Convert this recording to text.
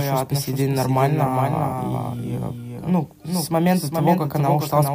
отношусь по сей день нормально. И ну, с момента того, как она